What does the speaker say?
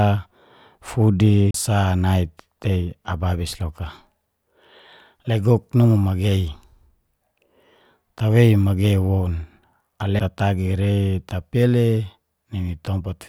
fudi, sa nai tei ababis loka. Le guk numu magei? Tawei magei woun? Ale tatagi rei tapele nini tompat